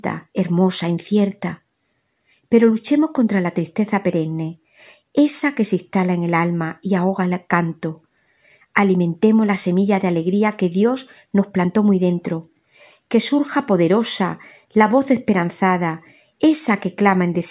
hermosa, incierta. Pero luchemos contra la tristeza perenne, esa que se instala en el alma y ahoga el canto, alimentemos la semilla de alegría que Dios nos plantó muy dentro. Que surja poderosa la voz esperanzada, esa que clama en